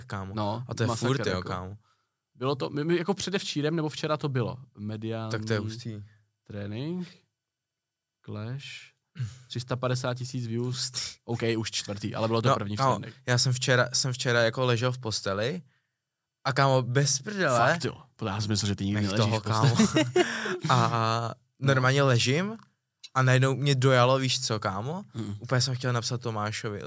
kámo. No, a to je masakr, furt, jo, jako. kámo. Bylo to, my, my, jako předevčírem nebo včera to bylo. Mediální tak to je hustý. trénink, clash, 350 tisíc views, OK, už čtvrtý, ale bylo to no, první v kámo, trendech. Já jsem včera, jsem včera jako ležel v posteli a kámo, bez prdele. Fakt jo, já jsem myslel, že ty nikdy nech neležíš toho, kámo. a no. normálně ležím a najednou mě dojalo, víš co, kámo? Mm. Úplně jsem chtěl napsat Tomášovi